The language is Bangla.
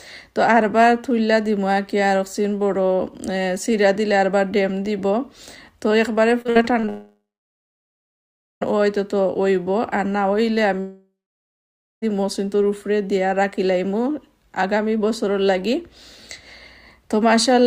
তো আরবার থুইলা দিম কি আর অক্সিন বড় সিরা দিলে আরবার ডেম দিব তো একবারে পুরা ঠান্ডা ওইতো তো ওইব আর না ওইলে আমি দিম কিন্তু রুফরে দিয়া রাখিলাইমু আগামী বছরের লাগি তো মাশাল্লাহ